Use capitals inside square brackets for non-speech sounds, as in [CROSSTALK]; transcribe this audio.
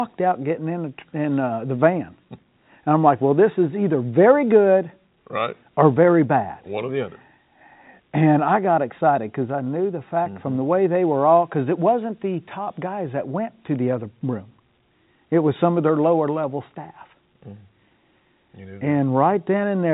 out getting in, in uh, the van. [LAUGHS] And I'm like, well, this is either very good right. or very bad. One or the other. And I got excited because I knew the fact mm-hmm. from the way they were all, because it wasn't the top guys that went to the other room, it was some of their lower level staff. Mm. And right then and